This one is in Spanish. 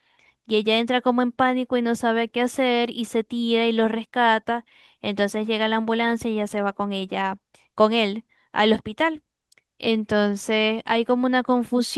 Y ella entra como en pánico y no sabe qué hacer y se tira y lo rescata. Entonces llega la ambulancia y ya se va con ella, con él, al hospital. Entonces hay como una confusión